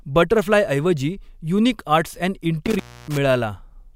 बटरफ्लायऐवजी Unique Arts and Interiors मिळाला.